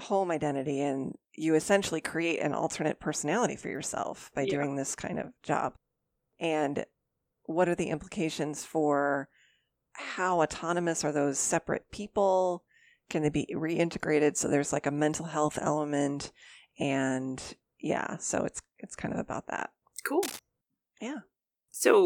home identity, and you essentially create an alternate personality for yourself by yeah. doing this kind of job. And what are the implications for how autonomous are those separate people? Can they be reintegrated? So there's like a mental health element, and yeah, so it's it's kind of about that. Cool. Yeah. So